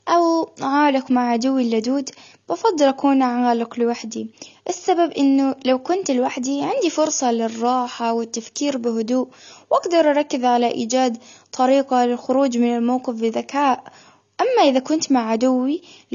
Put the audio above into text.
،أو عالق مع عدوي اللدود، أفضل أكون عالق لوحدي، السبب إنه لو كنت لوحدي عندي فرصة للراحة والتفكير بهدوء، وأقدر أركز على إيجاد طريقة للخروج من الموقف بذكاء، أما إذا كنت مع عدوي